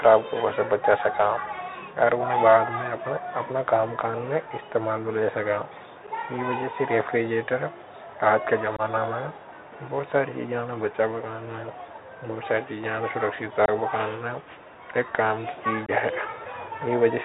खराब कोई से बच्चा सका और उन्हें बाद में अपना काम-काम। इस्तेमाल लगे सका इन वजह से रिफ्रेजिटर आपके जमाना में बहुत सारी ज्यादान बच्चा बिघर नहीं बहुत सारी। ज्यादान सूरक्षीता आगो अंदर हैं एक कम की जाए अगर वजह